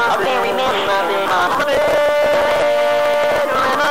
A very muppet. I'm a